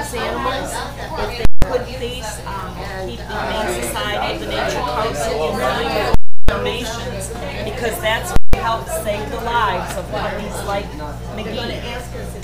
animals if they could please um, keep the Humane Society, the Nature Coast, in mind donations because that's helps save the lives of puppies like McGee.